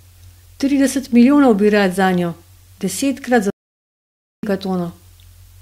Trideset milijonov bi rad zanjo, deset megatono.